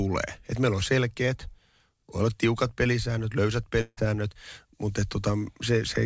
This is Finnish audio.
tulee. Et meillä on selkeät, voi olla tiukat pelisäännöt, löysät pelisäännöt, mutta tota, se, se,